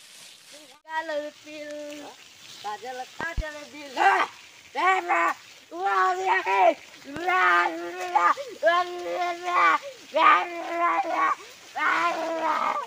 Galo pil. Tá de lá, tá de lá, de lá. Leva!